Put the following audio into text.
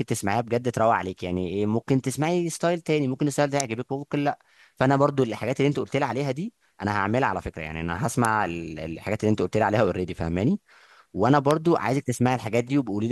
تسمعيها بجد تروق عليك يعني ايه ممكن تسمعي ستايل تاني ممكن الستايل ده يعجبك وممكن لا فانا برضو الحاجات اللي انت قلت لي عليها دي انا هعملها على فكره يعني انا هسمع ال- الحاجات اللي انت قلت لي عليها اوريدي فاهماني وانا برضو عايزك تسمعي الحاجات دي وبقولي لي